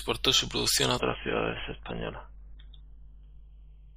exportó su producción a otras ciudades españolas.